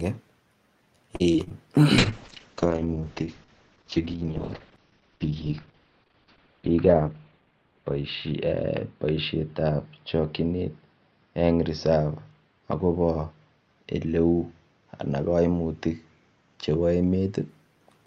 en kaimutik Che kinyor bikab boisietab chokyinet en resop oleu kaimutik chebo emet